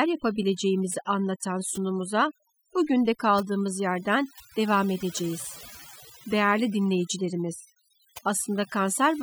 yapabileceğimizi anlatan sunumuza bugün de kaldığımız yerden devam edeceğiz. Değerli dinleyicilerimiz, aslında kanser